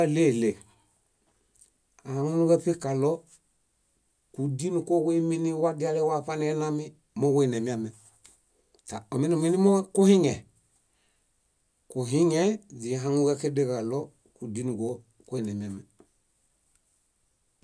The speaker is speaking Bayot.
áɭeɭe, ahaŋunu káṗekaɭo, kúdinuko kuiminiwadiale waṗaneinami moġuinemiame. Ominimuinimo kuhiŋe, kuhiŋe źihaŋu káxedẽġaɭo kúdinuġo kuinemiame.